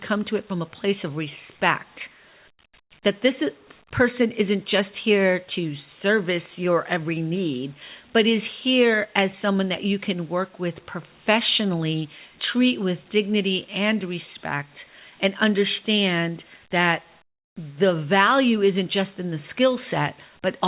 come to it from a place of respect that this person isn't just here to service your every need, but is here as someone that you can work with professionally, treat with dignity and respect, and understand that the value isn't just in the skill set, but